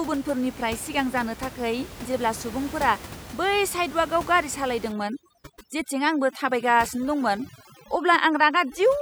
गुबुनफोरनिफ्राय सिगां जानो थाखाय जेब्ला सुबुंफोरा बै साइदवाकआव गारि सालायदोंमोन, जेथिं आंबो थाबायगासिनो दंमोन, अब्ला आं रागा दिउ